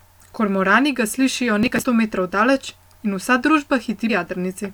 Kormorani ga slišijo nekaj sto metrov daleč, in vsa družba hiti proti jadrnici.